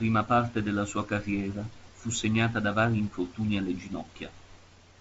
prima parte della sua carriera fu segnata da vari infortuni alle ginocchia.